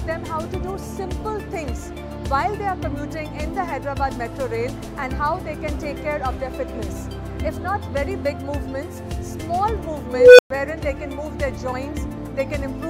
them how to do simple things while they are commuting in the Hyderabad Metro Rail and how they can take care of their fitness. If not very big movements, small movements wherein they can move their joints, they can improve